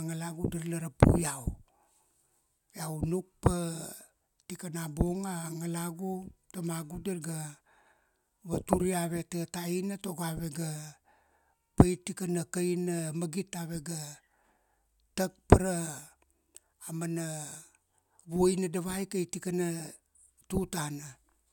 ngalagu dirla rapu iau. Iau nukpa, tikana bung a ngalagu, tamagu dirga vatur iavet tataina tago avega, pait tikana kaina magit. Avega, tak ra, amana vuaina dawai kai tikana, tutana.